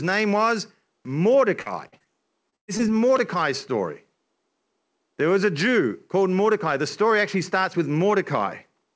name was Mordecai. This is Mordecai's story. There was a Jew called Mordecai. The story actually starts with Mordecai,